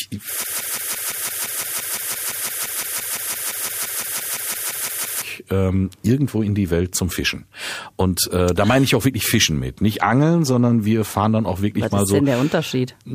fahre ähm, irgendwo in die Welt zum Fischen. Und äh, da meine ich auch wirklich Fischen mit. Nicht Angeln, sondern wir fahren dann auch wirklich Was mal so. Was ist denn der Unterschied?